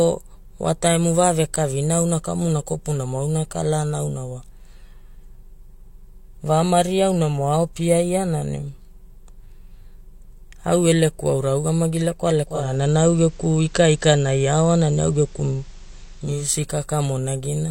wa taimu va vekavina auna kamuna kopunamo auna akalaana auna wa vamari aunamo aaopiaiana ne au eleku aura augamagi lekwalekwarana na au geku ikaikanai aaoana ne au geku musik akamonagina.